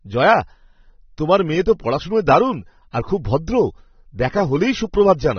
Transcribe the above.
জয়া, তোমার মেয়ে তো পড়াশোনায় দারুণ আর খুব ভদ্রও। দেখা হলেই সুপ্রভাত